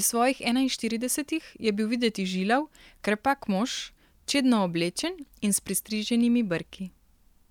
svojih enainštiridesetih je bil videti žilav, krepak mož, čedno oblečen in s pristriženimi brki.